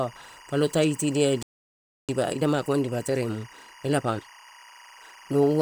palo tatidia dipa ida maki waini dipa teremu. Ela pa lo